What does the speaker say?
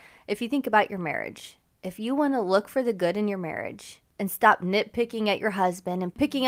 if you think about your marriage. If you want to look for the good in your marriage and stop nitpicking at your husband and picking